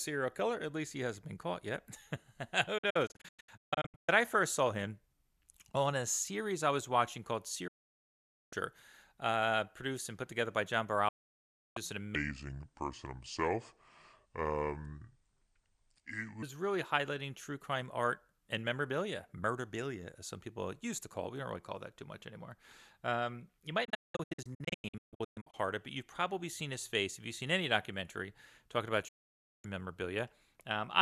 serial killer. At least he hasn't been caught yet. who knows? Um, but I first saw him on a series I was watching called Serial Culture. Uh, produced and put together by John Borowski, just an amazing person himself. Um, it was really highlighting true crime art and memorabilia, murderabilia, as some people used to call. It. We don't really call that too much anymore. Um, you might not know his name, William Harder, but you've probably seen his face if you've seen any documentary talking about and memorabilia. Um, I